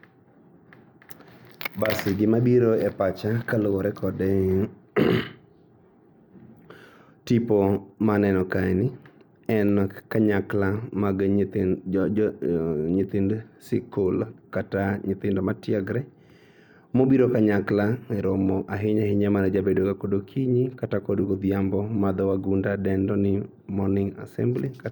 Basi gimabiro e pacha kaluore kod tipo maneno kaeni en kanyakla mag nyithind joo nyithind sikul kata nyithindo matiegre mobiro kanyakla e romo ainyainya majabedoga kod okinyi kata kod godhiambo ma dho wagunda dendoni morning assembly kata